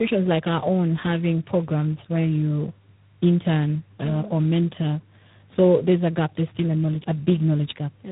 like our own having programs where you intern uh, mm. or mentor. So there's a gap. There's still a knowledge, a big knowledge gap. Yeah,